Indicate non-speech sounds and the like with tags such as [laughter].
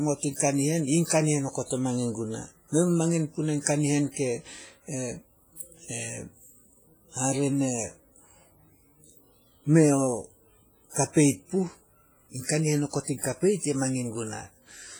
mao tin kanihen, yi kaihen okot e mangin guna. Mei a mamangin puna in kanihen ke [hesitation] hare ne mei o kapeit puh. In Kanihen okot in kapeit ye mangin guna.